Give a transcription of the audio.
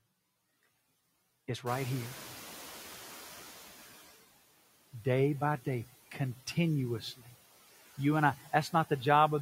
It's right here. Day by day, continuously. You and I, that's not the job of